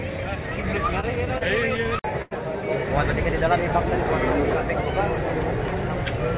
Kibrit kali kayaknya. Wah tadi ke di dalam ibak tadi. Tapi Nah,